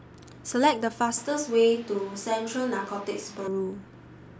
Select The fastest Way to Central Narcotics Bureau